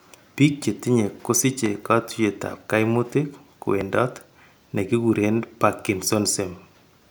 Biik chetindo kosiche katuiyetab kaimutik kewendot ne kikuren parkinsonism.